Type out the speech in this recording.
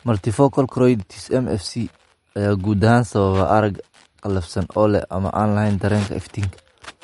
Multifocal choroiditis (MFC) ayaa guud ahaan sababa aragga qallafsan oo leh ama aan lahayn dareenka iftiinka.